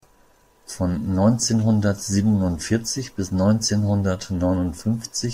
Von neunzehnhundertsiebenundvierzig bis neunzehnhundertneunundfünfzig